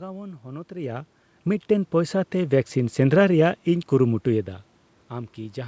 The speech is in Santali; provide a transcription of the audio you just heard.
ᱱᱟᱹᱜᱟᱣᱳᱱ ᱦᱚᱱᱚᱛ ᱨᱮᱭᱟᱜ ᱢᱤᱴᱴᱮᱱ ᱯᱚᱭᱥᱟ ᱛᱮ ᱣᱮᱠᱥᱤᱱ ᱥᱮᱱᱫᱨᱟᱭ ᱨᱮᱭᱟᱜᱤᱧ ᱠᱩᱨᱩᱢᱩᱴᱩᱭᱮᱫᱟ, ᱟᱢ ᱠᱤ